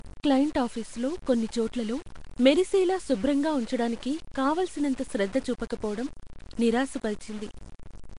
Client ఆఫీసులో కొన్ని చోట్లలో మెరిసేలా శుభ్రంగా ఉంచడానికి కావలసినంత శ్రద్ధ చూపకపోవడం నిరాశపరిచింది.